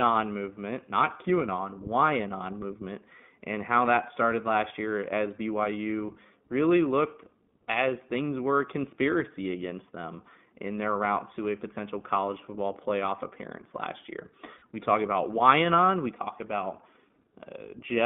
movement, not QAnon, Wyanon movement, and how that started last year as BYU really looked as things were a conspiracy against them in their route to a potential college football playoff appearance last year. We talk about Wyanon, we talk about uh, Jeff's